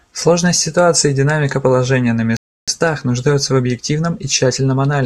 Сложность ситуации и динамика положения на местах нуждаются в объективном и тщательном